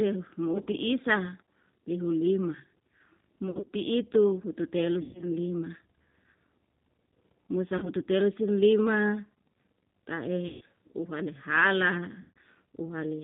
rehu hum uti isa, lihu lima, mu uti telu hutu telu sihulima, mosa hutu telu sihu lima, na e, upale hala, uhale